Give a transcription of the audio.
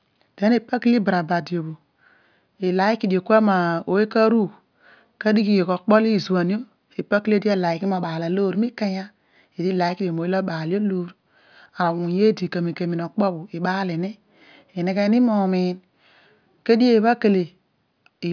den ipa leele ibara bidi obho iliki dio isua mooy ke rugh ka dighii okpo olo izuan io ineghe momiin leedio ebha kele